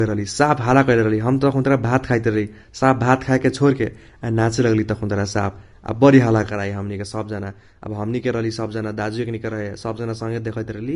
रहली साफ हल्ला कैले रहली हम त तखुन्त्रा भात खाईत रहली। साफ भात खाईके छोड़के आ नाचे लगली तखुन्त्रा साफ, बरी हल्ला कराई हमनिके सबजना। अब हमनिके रहली सबजना दाजु एकनीके रहे सबजना संगे देखैत रहली